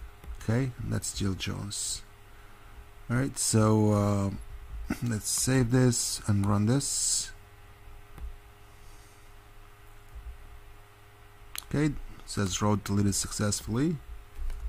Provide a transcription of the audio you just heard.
Okay, and that's Jill Jones. Alright, so uh, let's save this and run this okay says road deleted successfully